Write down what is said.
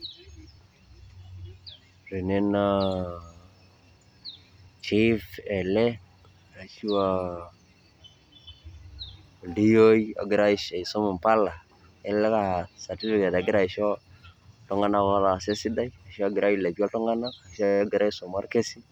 ore ele naa chief ,ashu aa oidiyio ogira asum impala kelelek aa certificate egira aisho itung'anak ootasa esidai.